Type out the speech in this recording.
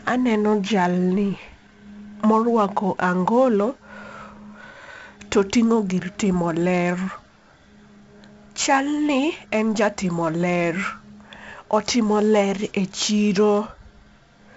aneno jalni morwako angolo to ting'o gir timo ler. Chal ni en jatimo ler otimo ler e chiro,